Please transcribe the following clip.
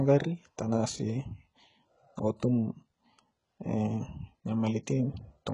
nkari tanasi kotum nyamalitin te